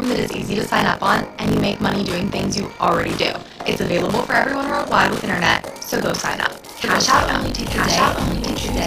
that is easy to sign up on and you make money doing things you already do. It's available for everyone worldwide with internet, so go sign up. Cash out only takes a day and you can choose